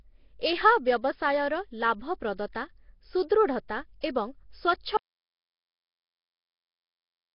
ଏହା ବ୍ୟବସାୟର ଲାଭପ୍ରଦତା, ସୁଦୃଢ଼ତା ଏବଂ ସ୍ଵଚ୍ଛଳତାକୁ